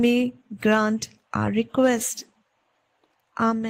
may grant our request. Amen.